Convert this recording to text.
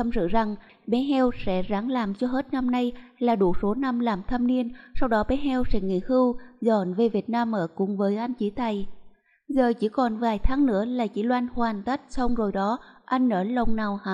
rự rằng bé heo sẽ ráng làm cho hết năm nay là đủ số năm làm thâm niên, sau đó bé heo sẽ nghỉ hưu, dọn về Việt Nam ở cùng với anh Chí thầy Giờ chỉ còn vài tháng nữa là chị Loan hoàn tất xong rồi đó, anh ở lòng nào hả